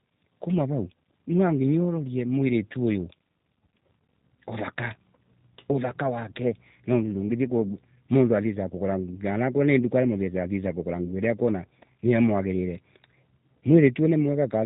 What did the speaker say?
Kuma rau, nwanginya urorie mwiritu, huyu uthaka, uthaka wake. Nundu ndungithi kumundu athiiciaga ku. anakorwo ni ndukari mundu athacaga kugura nguo iria akwona niyo imwagirire. Mwiritu huyu ni mwega kaa